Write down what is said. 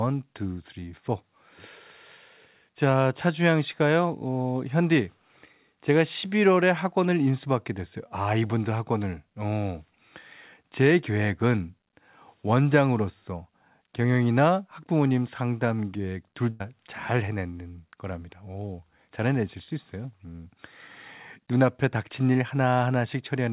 one two three four. 자 차주양 씨가요. 어, 현디 제가 11월에 학원을 인수받게 됐어요. 아 이분도 학원을. 어. 제 계획은 원장으로서 경영이나 학부모님 상담 계획둘 다 잘 해내는 거랍니다. 오, 잘 해내실 수 있어요. 음. 눈앞에 닥친 일 하나하나씩 처리하는